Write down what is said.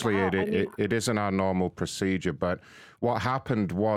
it, it, it, it isn't our normal procedure. But what happened was